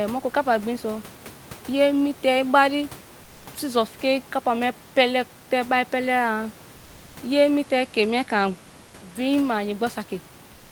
moku kapa gban so, ye- emi teibari sassors ke kapa me pele te bar pele a ye-mi te ke mie ke-an ani ye gbor saki